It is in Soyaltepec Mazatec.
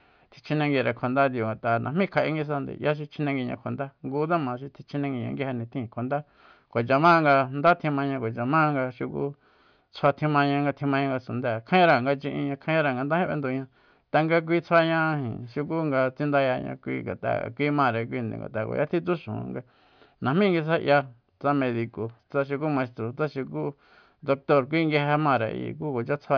tichjenenguire kjua ndá diu ngat'a najmí kja'é nguisa 'ya xi chjinenguiña kjuandá ngutsema xi tichjenenguiña nguije nitjin kjuandá kuacha ma nga ndá tjimaña kuachama nga xuku tsjua tjimaña nga tjimaña ngasundée kjaenra nga chi'inña kjaenra nga ndají b'enduña tanga kui tsjuaña ijin xuku nga tsindayaña kui ngat'a nga kui mare kuinde ngat'a kuacha tjitsu xujun nga najmí nguisa 'ya tsa mediko tsa xuku maistro tsa xukú doctor kui nguije mare ayi nga